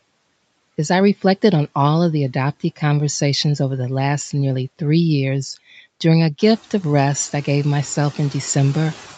As I reflected on all of the adoptee conversations over the last nearly three years, during a gift of rest I gave myself in December